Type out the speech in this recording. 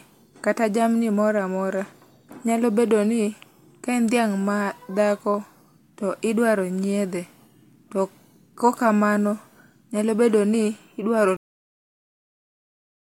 kata jamni moramora, nyalo bedoni ka en dhiang' madhako to idwaro nyiedhe to kok kamano nyalo bedoni idwaro